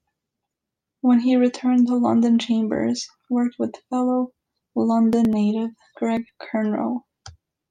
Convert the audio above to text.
When he returned to London Chambers worked with fellow London native Greg Curnoe.